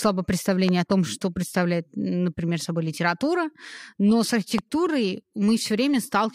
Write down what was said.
слабое представление о том, что представляет, например, собой литература, но с архитектурой мы все время